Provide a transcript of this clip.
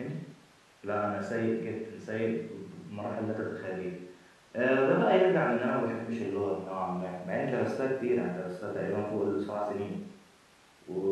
لا انا سيء جدا سيء ب- ب- بمراحل لا تتخيليه آه، ده بقى يرجع لان انا ما بحبش اللغه نوعا ما مع اني درستها كتير يعني درستها تقريبا فوق السبع سنين